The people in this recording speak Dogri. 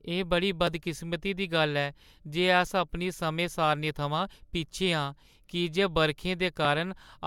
एह् बड़ी बदकिस्मती दी गल्ल ऐ जे अस अपनी समें-सारणी थमां पिच्छें आं की जे बरखें दे कारण